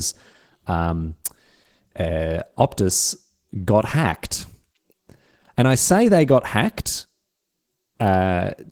um, uh, Optus got hacked. And I say they got hacked uh,